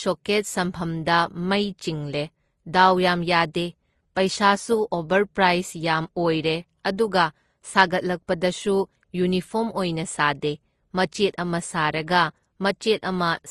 Socket ꯁꯝꯐꯝꯗ ꯃꯩ ꯆꯤꯡꯂꯦ, ꯗꯥꯎ ꯌꯥꯝ ꯌꯥꯗꯦ꯫ ꯄꯩꯁꯥꯁꯨ ꯑꯣꯕꯔꯄ꯭ꯔꯥꯏꯁ ꯌꯥꯝ ꯑꯣꯏꯔꯦ, ꯑꯗꯨꯒ ꯁꯥꯒꯠꯂꯛꯄꯗꯁꯨ ꯌꯨꯅꯤꯐꯣꯝ ꯑꯣꯏꯅ ꯁꯥꯗꯦ, ꯃꯆꯦꯠ ꯑꯃ ꯁꯥꯔꯒ ꯃꯆꯦꯠ ꯑꯃ